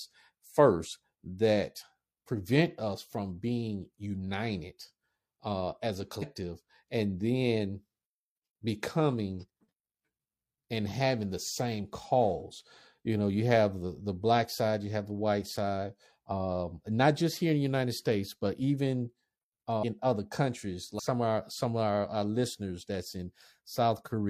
first that prevent us from being united uh, as a collective and then becoming and having the same cause. You know, you have the, the black side, you have the white side, um, not just here in the United States, but even uh, in other countries, some of our some of our, our listeners that's in South